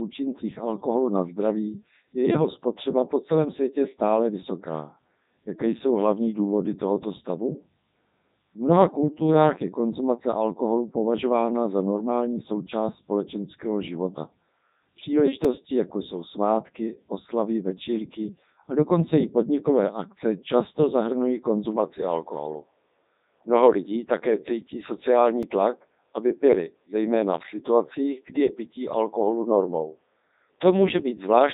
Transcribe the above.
účincích alkoholu na zdraví je jeho spotřeba po celém světě stále vysoká. Jaké jsou hlavní důvody tohoto stavu? V mnoha kulturách je konzumace alkoholu považována za normální součást společenského života. Příležitosti, jako jsou svátky, oslavy, večírky a dokonce i podnikové akce, často zahrnují konzumaci alkoholu. Mnoho lidí také cítí sociální tlak, aby pili, zejména v situacích, kdy je pití alkoholu normou. To může být zvláště